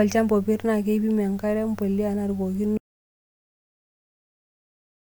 olchamba opir naa keipimo enkare empulia narukokino